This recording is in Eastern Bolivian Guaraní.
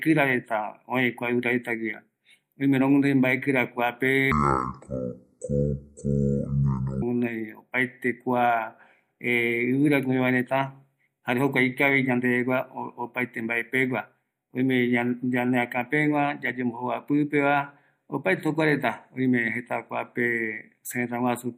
reta oyeesava, öime coco, almendra, zanahoria, opaete kuare mbaetï semaendua, yauvaera möara, jare